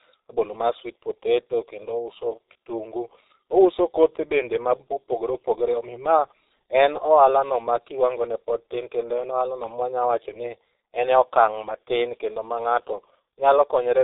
rabolo mar sweet potato kendo ouso kitungu. Ouso kothe bende mopogore opogore omiyo mae en ohala no ma kiwango ne pod tin kendo en ohala no manyalo wacho ni en e okang' matin kendo anyalo wacho ni en ohala mang'ato nyalo konyorego